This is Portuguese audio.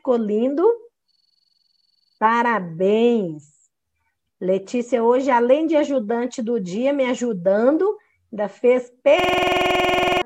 ficou lindo. Parabéns. Letícia, hoje, além de ajudante do dia, me ajudando, ainda fez